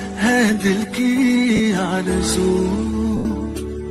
है दिल की आरज़ू